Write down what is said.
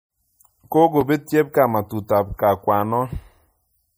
kokobet chepkama'tut tab kakwa'non